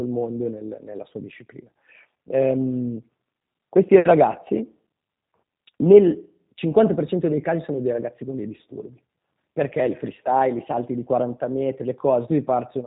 il mondo nel- nella sua disciplina ehm, questi ragazzi nel 50% dei casi sono dei ragazzi con dei disturbi, perché il freestyle, i salti di 40 metri, le cose, tutti partono